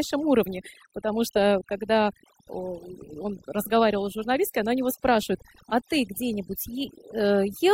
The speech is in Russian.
уровне, потому что когда он разговаривал с журналисткой, она у него спрашивает, а ты где-нибудь ел